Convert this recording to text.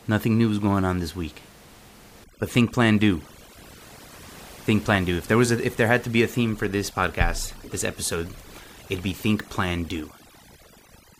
Nothing new is going on this week, but think, plan, do. Think, plan, do. If there was a, if there had to be a theme for this podcast, this episode, it'd be think, plan, do.